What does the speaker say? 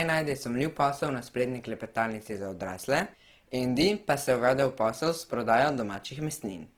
najde sumljiv posel na spletni klepetalnici za odrasle, Endi pa se uvede v posel s prodajo domačih mesnin.